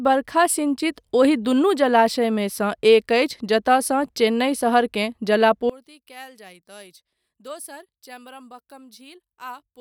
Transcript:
वर्षा सिञ्चित ओहि दुनू जलाशयमे सँ एक अछि जतयसँ चेन्नई शहरकेँ जलापूर्ति कयल जाइत अछि, दोसर चेम्बरमबक्कम झील आ